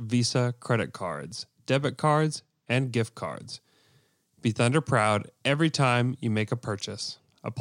Visa credit cards, debit cards, and gift cards. Be Thunder proud every time you make a purchase. Apply